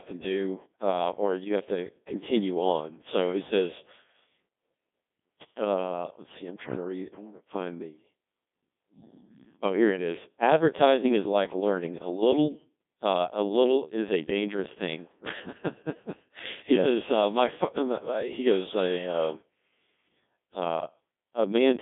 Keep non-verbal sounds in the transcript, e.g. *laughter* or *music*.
to do uh, or you have to continue on. So he says, uh, "Let's see, I'm trying to read. I want to find the." Oh, here it is. Advertising is like learning. A little uh, a little is a dangerous thing. *laughs* he yes. says, uh, my, my, um, uh, he goes, a, uh, uh, a man